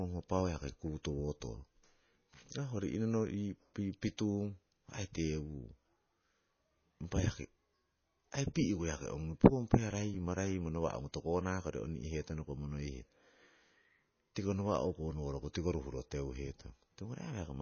pau kutowo tong, tiko oh ri'nono pitung aii tewung, impa yaki pi'ku yaki ongi pokong hiya raiyumo raiyumo tihokoto konakori ongih hetonoko monoihetong. Tiko nawa' o'konoworoku tiko ru'ro teuhetong. Tiwongori yaki